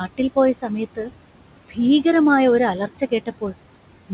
കാട്ടിൽ പോയ സമയത്ത് ഭീകരമായ ഒരു അലർച്ച കേട്ടപ്പോൾ